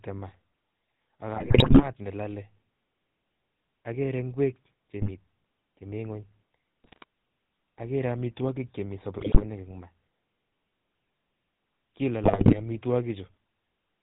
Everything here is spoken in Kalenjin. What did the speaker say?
maa, ak akere maat nelale, akere ingwek chemi ingwony, akere amitwokik chemi saburionik eng maa, kilolonyi amitwokichu